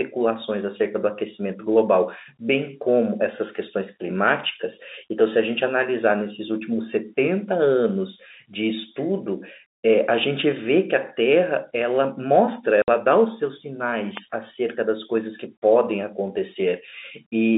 especulações acerca do aquecimento global, bem como essas questões climáticas. Então, se a gente analisar nesses últimos 70 anos de estudo, é, a gente vê que a Terra, ela mostra, ela dá os seus sinais acerca das coisas que podem acontecer. E